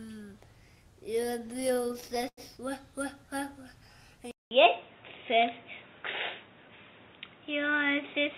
the W says w w w what, and the X says X, the analysis